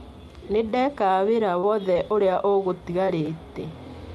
Nĩndeka wĩra wothe ũrĩa ũgũtigarĩte.